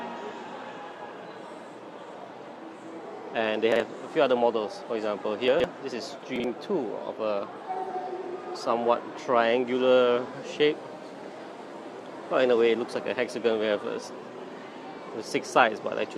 And they have a few other models. For example, here, this is Stream 2 of a somewhat triangular shape. Well, in a way, it looks like a hexagon. We have uh, six sides, but actually